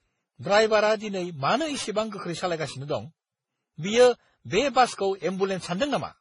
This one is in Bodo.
ड्राइबारा दिनै मानो इसिबां गोख्रै सालायगासिनो दं? बियो बे बासखौ एम्बुलेन्स सानदों नामा!